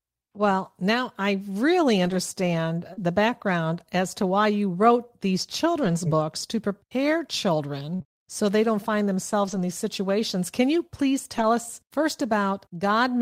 well, now I really understand the background as to why you wrote these children's books to prepare children so they don't find themselves in these situations. Can you please tell us first about God